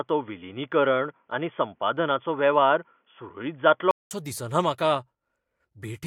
तो विलीनीकरण आनी संपादनाचो वेव्हार सुरळीत जातलो कसो दिसना म्हाका. बेठीच